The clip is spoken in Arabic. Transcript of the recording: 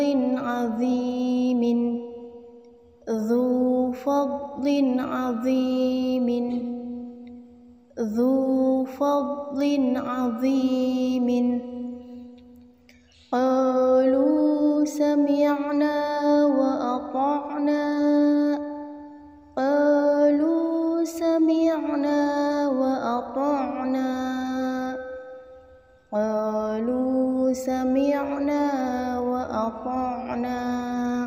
عظيم ذو فضل عظيم ذو فضل عظيم قالوا سمعنا وأطعنا قالوا سمعنا وأطعنا قالوا سمعنا وأطعنا